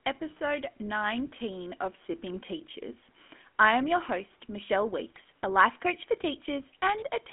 episode 19 of Sipping Teachers. I am your host, Michelle Weeks, a life coach for teachers and a